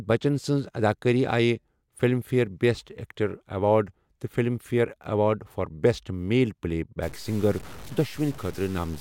بَچن سٕنٛز اَداکٲری آیہِ Filmfare best actor award تہٕ Filmfare award for best male playback singer, دۄشوٕنی خٲطرٕ نامزَد